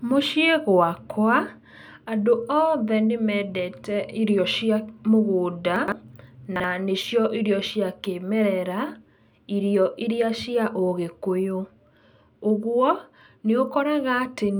Mũciĩ gwakwa, andũ othe nĩ mendete irio cia mũgũnda, na nĩcio irio cia kĩmerera, irio iria cia ũgĩkũyũ. Ũguo, nĩ ũkoraga atĩ